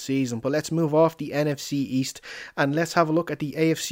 season. But let's move off the NFC East and let's have a look at the AFC